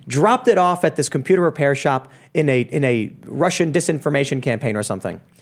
dropped it off at this computer repair shop in a in a Russian disinformation campaign or something.